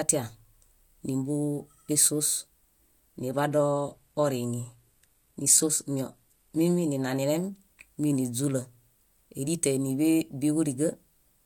otiaġatia, nímbusuos niḃado oriiŋi. Nísuos mio, mími ninanilem, mími níźula. Élitae níḃe bíġuriga